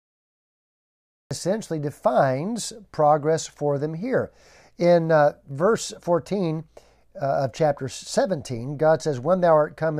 essentially defines progress for them here. In uh, verse 14, uh, of chapter 17, God says, When thou art come